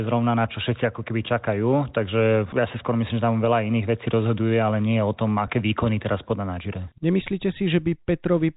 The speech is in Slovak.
zrovna na čo všetci ako keby čakajú. Takže ja si skôr myslím, že tam veľa iných vecí rozhoduje, ale nie o tom, aké výkony teraz podá na Giro. Nemyslíte si, že by Petrovi